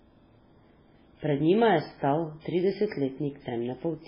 Pred njima je stal tridesetletnik temne polti.